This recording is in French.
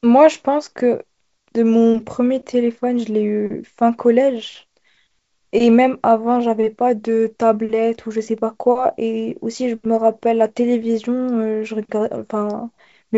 Moi, je pense que de mon premier téléphone, je l'ai eu fin collège. Et même avant, j'avais pas de tablette ou je sais pas quoi. Et aussi, je me rappelle la télévision, euh, je regardais, enfin, mes